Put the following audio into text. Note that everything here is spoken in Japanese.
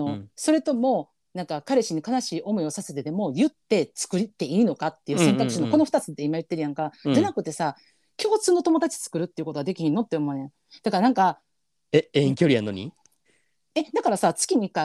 のそれともなんか彼氏に悲しい思いをさせてでも言って作っていいのかっていう選択肢のこの2つって今言ってるやんか、うんうんうん、じゃなくてさ共通の友達作るっていうことはできひんのって思うねん。だからなんかえ遠距離やのにえだからさ月に1回